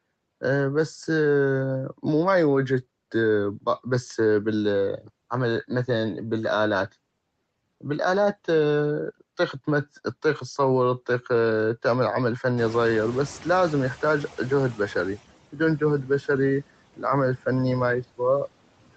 بسس ما ينوجد بس بل العمل مثلا الالاتبل الالات اطيق تمثل اطيق تصور اطيق تعمل عمل فني صغير بس لازم يحتاج جهد بشري بدون جهد بشري العمل الفني ما يسوى